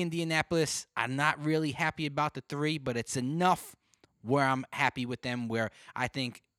Indianapolis. I'm not really happy about the three, but it's enough where I'm happy with them, where I think